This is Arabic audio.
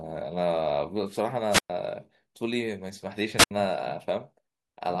أنا بصراحة أنا طولي ما يسمحليش أنا أفهم